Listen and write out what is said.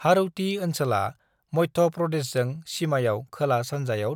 हाड़ौती ओनसोला मध्य प्रदेशजों सिमायाव खोला-सानजायाव